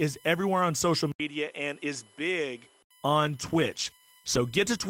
is everywhere on social media and is big on Twitch. So get to